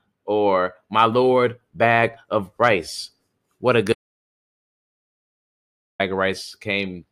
or My Lord Bag of Rice. What a good bag of rice came